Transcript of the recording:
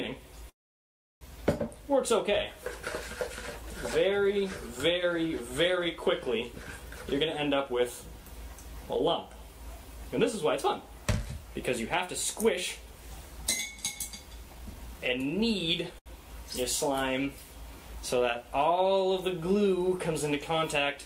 Works okay. Very, very, very quickly, you're going to end up with a lump. And this is why it's fun. Because you have to squish and knead your slime so that all of the glue comes into contact